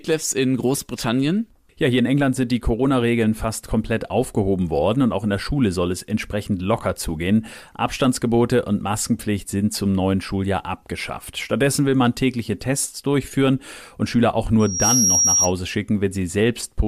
Detlefs in Großbritannien. Ja, hier in England sind die Corona-Regeln fast komplett aufgehoben worden und auch in der Schule soll es entsprechend locker zugehen. Abstandsgebote und Maskenpflicht sind zum neuen Schuljahr abgeschafft. Stattdessen will man tägliche Tests durchführen und Schüler auch nur dann noch nach Hause schicken, wenn sie selbst